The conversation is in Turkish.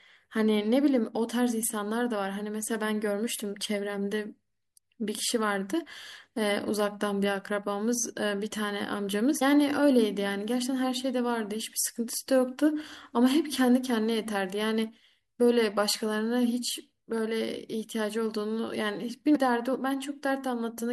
Hani ne bileyim o tarz insanlar da var. Hani mesela ben görmüştüm çevremde bir kişi vardı. Ee, uzaktan bir akrabamız, e, bir tane amcamız. Yani öyleydi yani. Gerçekten her şeyde vardı. Hiçbir sıkıntısı da yoktu. Ama hep kendi kendine yeterdi. Yani böyle başkalarına hiç böyle ihtiyacı olduğunu yani hiç bilmiyorum. bir derdi ben çok dert anlattığını